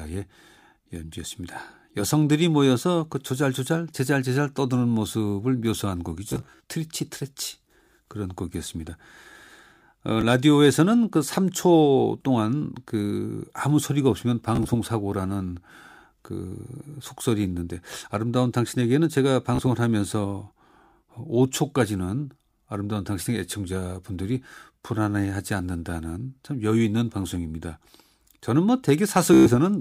연주였습니다. 여성들이 모여서 그 조잘조잘 제잘제잘 떠드는 모습을 묘사한 곡이죠. 트리치 트레치 그런 곡이었습니다. 어, 라디오에서는 그 3초 동안 그 아무 소리가 없으면 방송 사고라는 그 속설이 있는데 아름다운 당신에게는 제가 방송을 하면서 5초까지는 아름다운 당신의 애청자분들이 불안해하지 않는다는 참 여유 있는 방송입니다. 저는 뭐 대개 사석에서는